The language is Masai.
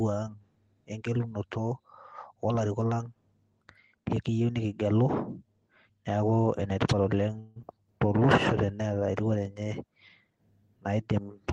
ang' we ngelunoto oo larikok lang likiyieu nikigelu neaku enetipa oleng to losho te neeta erikore enye naidim